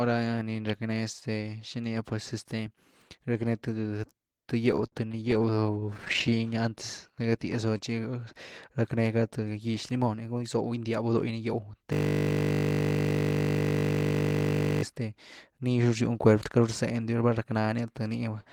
ra ni racknee este xini ah pues este racknee th-th gyéw, th ni gyéw gagu bxiny antes de tchi gatiazu, tchi gack nee ga th gix-limón’e, gyzooby gyndyabu dógy nigýehw, este nix ru zywni cuerp quiety ru rzeendy raba racknaa ni